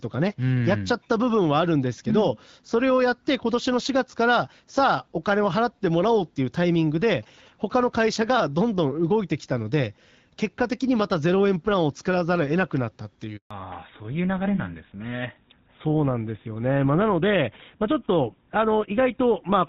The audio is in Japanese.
とかね、うん、やっちゃった部分はあるんですけど、うん、それをやって今年の4月からさあお金を払ってもらおうっていうタイミングで他の会社がどんどん動いてきたので。結果的にまた0円プランを作らざるを得なくなったっていああそういう流れなんですねそうなんですよね、まあ、なので、まあ、ちょっとあの意外と、まあ、